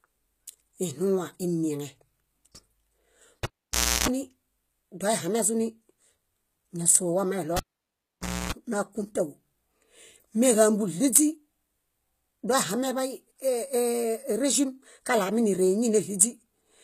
iɭũũwa imieŋe. ñásoo wameɭoyae nákuntau. Méġambuɭiźi, doehameḃay e- e- reĵim, kaɭoaminirẽe éñineɭiźi,